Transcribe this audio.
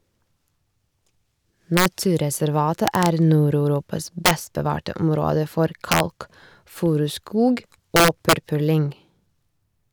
Naturreservatet er Nord-Europas best bevarte område for kalkfuruskog og purpurlyng.